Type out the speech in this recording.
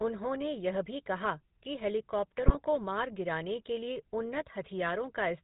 उन्होंने यह भी कहा कि हेलीकॉप्टरों को मार गिराने के लिए उन्नत हथियारों का